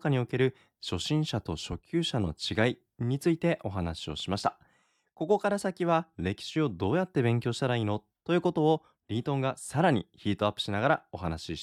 における初心者と初級者の違いについてお話をしました。ここから先は歴史をどうやって勉強したらいいのということをリートンがさらにヒートアップしながらお話し